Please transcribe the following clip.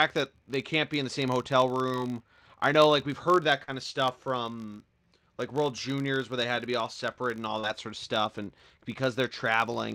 fact that they can't be in the same hotel room, I know like we've heard that kind of stuff from like World Juniors where they had to be all separate and all that sort of stuff, and because they're traveling